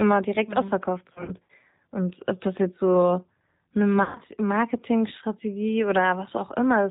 immer direkt mhm. ausverkauft sind. Und ob das jetzt so eine Marketingstrategie oder was auch immer.